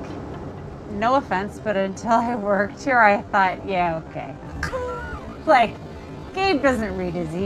No offense, but until I worked here, I thought, yeah, okay. like, Gabe doesn't read his